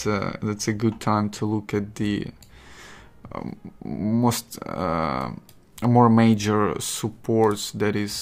a, that's a good time to look at the um, most uh, more major supports that is